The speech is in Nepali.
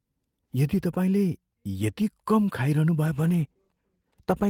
यदि तपाईँले यति कम खाइरहनुभयो भने तपाईँ